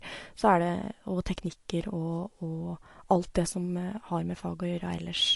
Så er det òg teknikker og og alt det som har med faget å gjøre ellers.